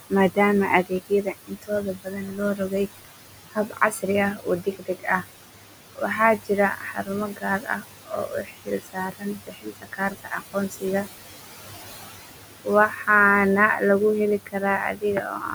maadaama adeegyada intooda badan loo rogay hab casri ah oo degdeg ah. Waxaa jira xarumo gaar ah oo u xilsaaran bixinta kaarka aqoonsiga waxaana lagu heli karaa adiga oo